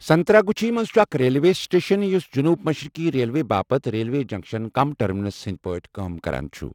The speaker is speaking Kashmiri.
سنتراگچھی منٛز چھُ اکھ ریلوے سٹیشن یُس جنوٗب مشرقی ریلوے باپتھ ریلوے جنکشن کم ٹرمینس ہٕنٛدۍ پٲٹھۍ کٲم کران چھُ۔